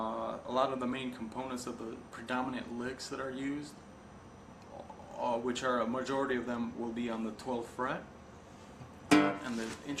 a lot of the main components of the predominant licks that are used, uh, which are a majority of them will be on the 12th fret. And the